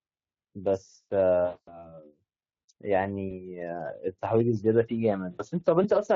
بس آه يعني آه، التحويج الزيادة فيه جامد بس انت طب انت اصلا